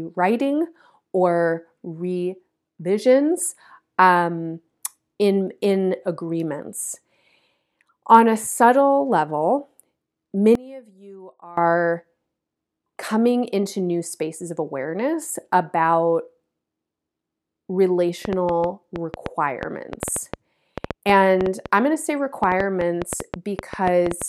rewriting or revisions um, in, in agreements. On a subtle level, many of you are coming into new spaces of awareness about relational requirements. And I'm going to say requirements because